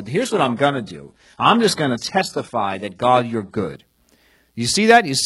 here's what I'm going to do I'm just going to testify that, God, you're good. You see that? You see